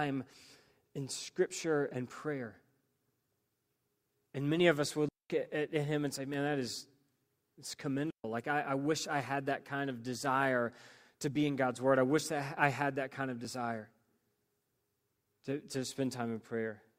in scripture and prayer. And many of us would at, at, him and say, man, that is it's commendable. Like, I, I wish I had that kind of desire to be in God's word. I wish that I had that kind of desire to, to spend time in prayer.